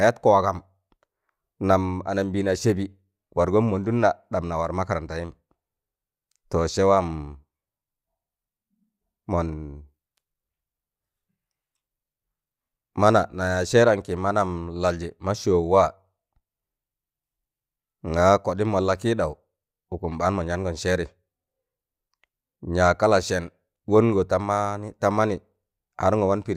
yat kwagam nam anabịịna sẹbị wargo mọndụnna ɗam na war makarantayim to sẹ wa mọn mana na yaaz sẹẹran manam laljị ma sọọụ waa ngaa kọɗịm mọn la kịịɗau ụkụm ɓaan mọn yaangọn sẹẹrị nyaag ka La sẹn wọngọ tamaa tamanị ango wan pịdị